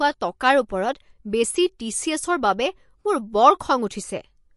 টকাৰ ওপৰত বেছি টিচিএছ ৰ বাবে মোৰ বৰ খং উঠিছে।